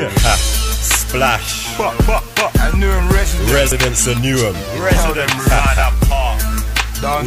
Yeah. Splash. Fuck, fuck, fuck. I knew resident. Residents of Newham. Residents. All